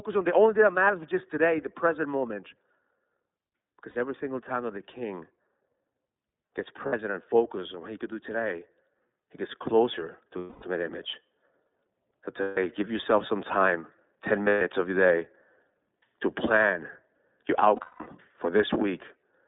on the only thing that matters, which is today, the present moment. Because every single time that the king gets present and focused on what he could do today, he gets closer to ultimate image. So today, give yourself some time, 10 minutes of your day, to plan your outcome for this week,